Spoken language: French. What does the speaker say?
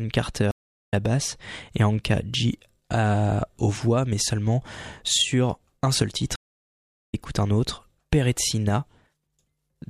Carter la basse et Anka G euh, aux voix, mais seulement sur un seul titre. écoute un autre, Peretzina